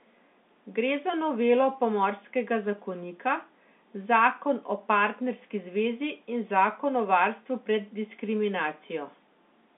Gre za novelo pomorskega zakonika, zakon o partnerski zvezi in zakon o varstvu pred diskriminacijo.